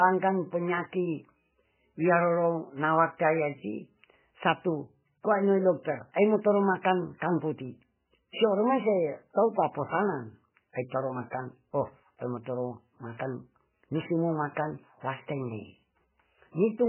Mengilangkan penyaki wiraroro nawaki aiti satu kuaenu dokter aimoto rumakang kang puti soroimase topaposanan aitoromakan musti mo makan puasteine nitung